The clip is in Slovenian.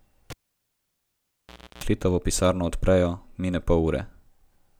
dekletovo pisarno odprejo, mine pol ure.